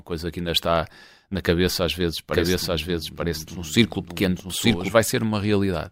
coisa que ainda está na cabeça, às vezes, parece de um, de um, de um, de um círculo pequeno de pessoas, vai ser uma realidade